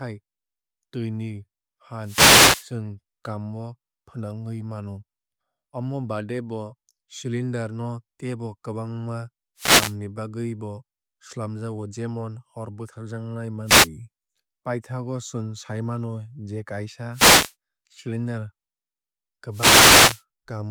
twui ni phaan chwng kaam o fwnangwui mano. Amo baade bo cylinder no teibo kwbangma kaam ni bagwui bo swlamjago jemon hor bwtharjaknai manwui. Paithakgo chwng sai mano je kaisa cylinder kwbnagma kaam